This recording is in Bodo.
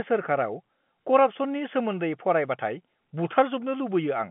सोरखाराव करापस'ननि सोमोन्दै फरायबाथाय बुथारजोबनो लुबैयो आं!